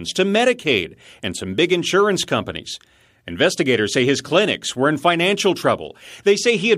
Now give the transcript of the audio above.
to Medicaid and some big insurance companies. Investigators say his clinics were in financial trouble. They say he had